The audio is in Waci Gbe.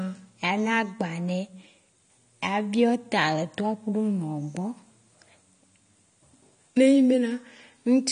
eya na agba nɛ, eya biɔ ta le tɔ ku nɔ gbɔ. Ne enyi bena ŋtsu